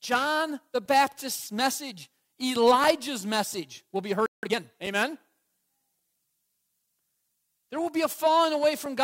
John the Baptist's message, Elijah's message, will be heard again. Amen? There will be a falling away from